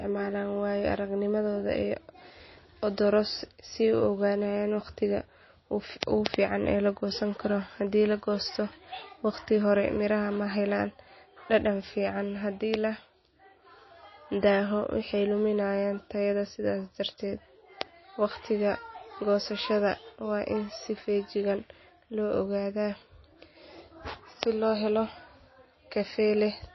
isticmaalaan waayo aragnimadooda iyo odoros si ay u go'aamiyaan waqtiga ugu fiican ee la goosan karo haddii la goosto wakhti hore miraha ma helaan dhadhan fiican haddii la daaho waxay lumiyaan tayada sidaas darteed waqtiga goosashada waa in si feejigan loo ogaadaa si loo helo kafe leh